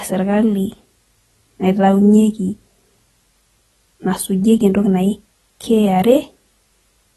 esirkali.